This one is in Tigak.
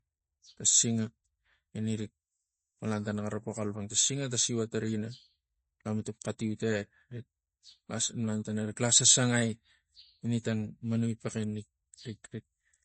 tang singa ina rik malantana xarapo xalapang tang singa ta siva tari ina lamatuk xatiut malan tana rik lasasangai ina tang manui paxin rik- rik- rik